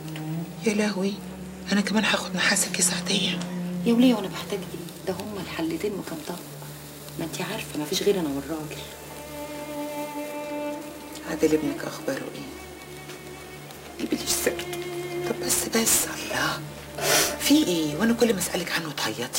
يا لهوي انا كمان هاخد نحاسك يا سعديه يا وليه وانا بحتاج ايه ده هما الحلتين وكم طبق ما انت عارفه ما فيش غير انا والراجل عادل ابنك اخباره ايه جيبيليش سكت طب بس بس الله في ايه وانا كل ما اسالك عنه تعيطي